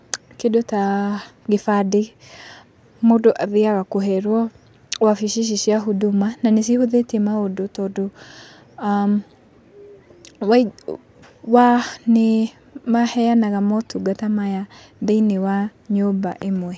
kĩndũ ta gĩbandĩ mundũ athiaga kũherwo wabici ici cia hunduma na nĩ cihũthĩtie maũndũ tondũ nĩ maheanaga motungata maya thĩiniĩ wa nyũmba ĩmwe.